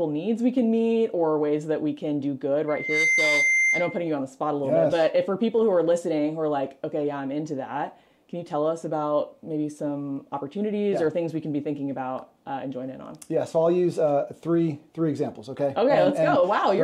needs we can meet or ways that we can do good right here. So I know I'm putting you on the spot a little yes. bit, but if for people who are listening who are like, okay, yeah, I'm into that, can you tell us about maybe some opportunities yeah. or things we can be thinking about? uh, and join in on. Yeah, so I'll use uh, three three examples. Okay. Okay, and, let's and go. Wow, you're